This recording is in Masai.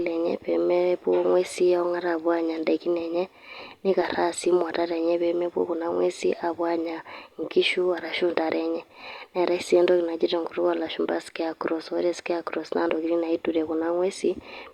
lenye, pee mepuo ing'uesi e oang'ata anya indaiki enye, nikaraa sii imwatat enye pee mepuo kuna ing'uesi apuo anya inkiishu arashu intare enye. Neetai sii entoki naji tenkutu o lashumba ''scarecrow''. Ore scarecrow naa ntokitin naiturie kuna ing'uesi